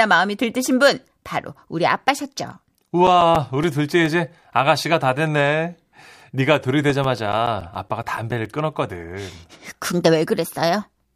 마음이 들뜨신 분 바로 우리 아빠셨죠. 우와, 우리 둘째 이제 아가씨가 다 됐네. 네가 둘이 되자마자 아빠가 담배를 끊었거든. 근데 왜 그랬어요?